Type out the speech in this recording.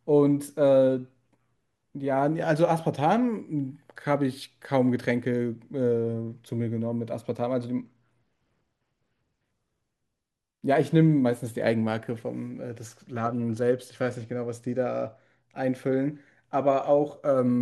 Und äh, ja, also Aspartam habe ich kaum Getränke äh, zu mir genommen mit Aspartam. Also Ja, ich nehme meistens die Eigenmarke vom äh, des Laden selbst. Ich weiß nicht genau, was die da einfüllen. Aber auch ähm,